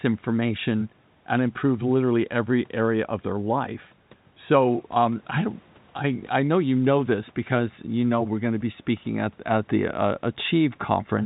information and improve literally every area of their life. So um, I, I, I know you know this because you know we're going to be speaking at, at the uh, Achieve conference